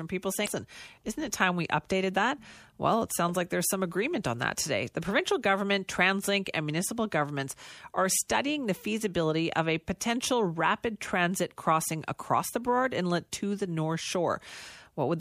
from people saying, listen, isn't it time we updated that? Well, it sounds like there's some agreement on that today. The provincial government, TransLink, and municipal governments are studying the feasibility of a potential rapid transit crossing across the Burrard Inlet to the North Shore. What would